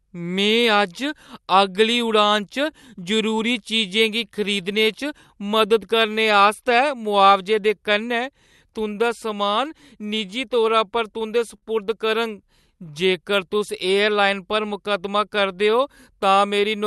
मैं अज्ज अगली उड़ान च जरूरी चीजें गी खरीदने च मदद करने आस्तै मुआवजे दे कन्नै तुंʼदा समान निजी तौरा पर तुंʼदे सपुर्द करङ। जेकर तुस एयरलाइन पर मकद्दमा करदे ओ, तां मेरी